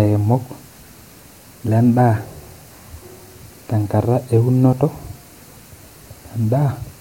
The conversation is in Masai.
ilairemok le indaa tenkata eunoto endaa